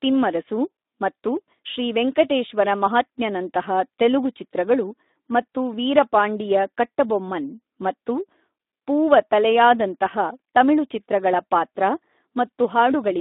ತಿಮ್ಮರಸು ಮತ್ತು ಶ್ರೀ ವೆಂಕಟೇಶ್ವರ ಮಹಾತ್ಮ್ಯನಂತಹ ತೆಲುಗು ಚಿತ್ರಗಳು ಮತ್ತು ವೀರಪಾಂಡಿಯ ಕಟ್ಟಬೊಮ್ಮನ್ ಮತ್ತು ಪೂವ ತಲೆಯಾದಂತಹ ತಮಿಳು ಚಿತ್ರಗಳ ಪಾತ್ರ ಮತ್ತು ಹಾಡುಗಳಿಂದ